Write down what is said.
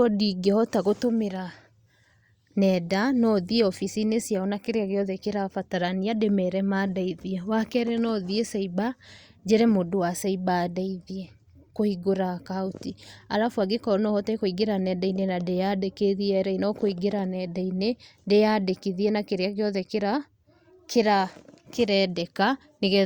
ndingĩhota gũtũmĩra nenda no thiĩ obici-inĩ ciao na kĩrĩa giothe kĩrabatarania ndĩmere mandeithie. Wakerĩ no thiĩ cyber njĩre mũndũ wa cyber andeithie kũhingũra akaunti. Arabu angĩkorwo no hote kũingĩra nenda~inĩ na ndĩyandĩkithie rĩ, no kũingĩra nenda-inĩ ndĩyandĩkithie na kĩrĩa gĩothe kĩrendeka nĩ